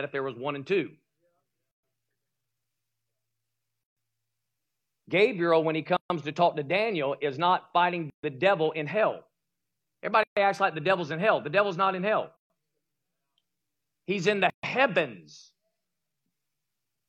if there was one and two. Gabriel, when he comes to talk to Daniel, is not fighting the devil in hell. Everybody acts like the devil's in hell. The devil's not in hell, he's in the heavens.